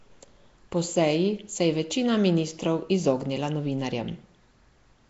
Po seji se je večina ministrov izognila novinarjem.